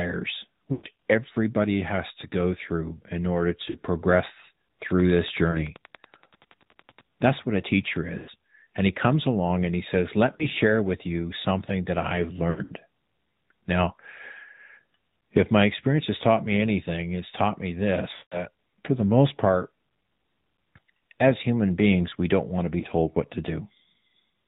fires, which everybody has to go through in order to progress through this journey. That's what a teacher is. And he comes along and he says, let share with you something that I've learned. Now, if my experience has taught me anything, it's taught me this that for the most part, as human beings, we don't want to be told what to do.